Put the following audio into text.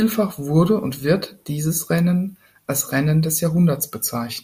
Vielfach wurde und wird dieses Rennen als „Rennen des Jahrhunderts“ bezeichnet.